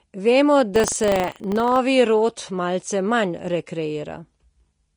Vemo, da se novi rod malce manj rekreira.